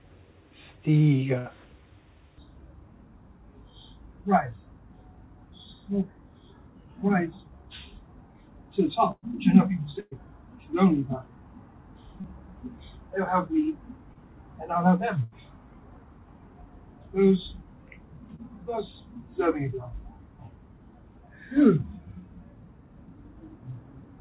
Stiga. Rise. Rise to the top, which I know people say it's lonely, but they'll have me and I'll have them. Those, those serving of love. Hmm.